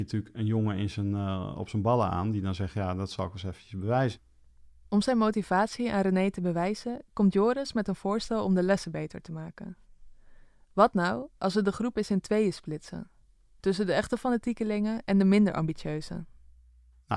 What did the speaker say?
je natuurlijk een jongen in zijn, eh, op zijn ballen aan, die dan zegt, ja, dat zal ik eens eventjes bewijzen. Om zijn motivatie aan René te bewijzen, komt Joris met een voorstel om de lessen beter te maken. Wat nou als we de groep eens in tweeën splitsen? Tussen de echte fanatiekelingen en de minder ambitieuze. Nou,